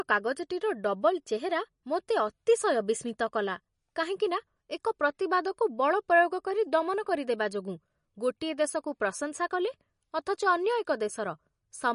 ଖବରକାଗଜଟିର double ଚେହେରା ମୋତେ ଅତିଶୟ ବିସ୍ମିତ କଲା, କାହିଁକି ନା, ଏକ ପ୍ରତିବାଦକୁ ବଳ ପ୍ରୟୋଗ କରି ଦମନ କରିଦେବା ଯୋଗୁଁ ଗୋଟିଏ ଦେଶକୁ ପ୍ରଶଂସା କଲେ, ଅଥଚ ଅନ୍ୟ ଏକ ଦେଶର